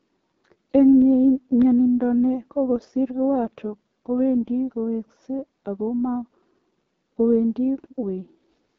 Eng mayanitok ne kakosir kiwato ko wendi koweksei ako mako wendi wui.